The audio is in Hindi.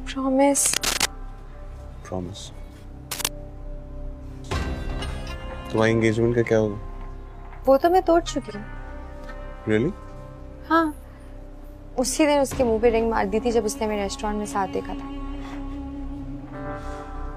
प्रॉमिस प्रॉमिस तुम्हारी एंगेजमेंट का क्या होगा वो तो मैं तोड़ चुकी हूँ really? हाँ उसी दिन उसके मुंह पे रिंग मार दी थी जब उसने मेरे रेस्टोरेंट में साथ देखा था